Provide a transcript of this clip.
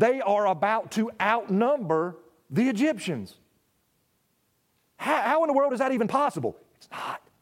they are about to outnumber the Egyptians. How, how in the world is that even possible? It's not.